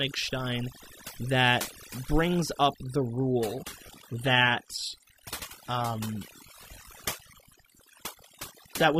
Honigstein that brings up the rule that um, that